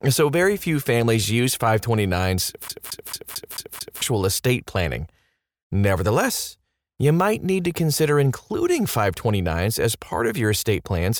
So, very few families use 529s for actual estate planning. Nevertheless, you might need to consider including 529s as part of your estate plans